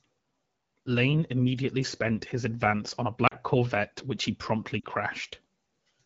Lane immediately spent his advance on a black Corvette which he promptly crashed.